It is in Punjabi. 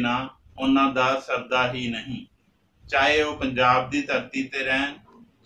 ਬਿਨਾ ਉਹਨਾਂ ਦਾ ਸਰਦਾ ਹੀ ਨਹੀਂ ਚਾਹੇ ਉਹ ਪੰਜਾਬ ਦੀ ਧਰਤੀ ਤੇ ਰਹਿਣ